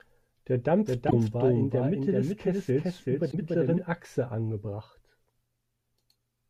Der Dampfdom war in der Mitte des Kessels über mittleren Achse angebracht.